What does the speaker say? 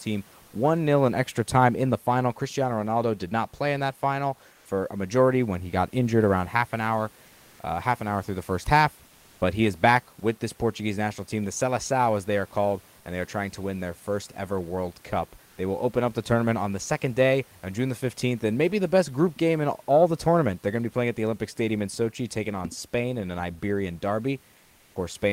team 1 0 in extra time in the final. Cristiano Ronaldo did not play in that final for a majority when he got injured around half an hour. Uh, half an hour through the first half. But he is back with this Portuguese national team, the Seleção as they are called, and they are trying to win their first ever World Cup. They will open up the tournament on the second day on June the 15th, and maybe the best group game in all the tournament. They're going to be playing at the Olympic Stadium in Sochi, taking on Spain in an Iberian derby. Of course, Spain